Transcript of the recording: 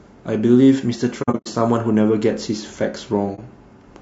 I believe Mister Trump is someone who never gets his facts wrong